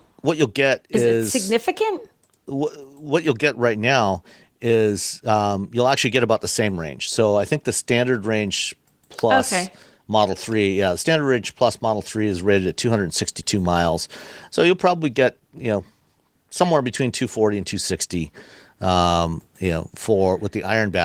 what you'll get is, is significant. What, what you'll get right now is um, you'll actually get about the same range. So I think the standard range plus okay. Model Three, yeah, the standard range plus Model Three is rated at 262 miles. So you'll probably get you know somewhere between 240 and 260, um, you know, for with the iron